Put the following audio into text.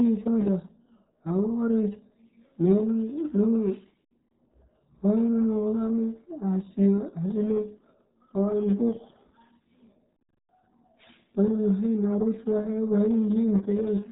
guriga ka mid ah. Marka ugu horreysa, meelduhu waa inuu noqdaa mid xasiloon oo aan buuq badan lahayn. Carruurtu waxay u baahan yihiin degaan ka